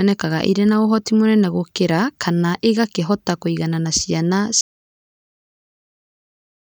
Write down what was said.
cionekaga irĩ na ũhoti mũnene gũkĩra kana igakĩhota kũigana na